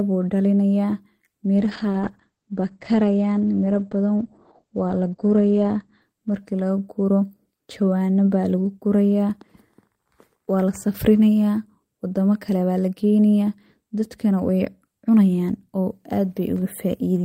buu dhalinayaa, mirahaa baa karayaan ,mira badan waa la gurayaa ,marki laga guro jawaanna baa lagu guraya, waa la safrinayaa ,waddama kale baa la geynayaa ,dadkana wey cunayaan oo aad bey oga faideyaan,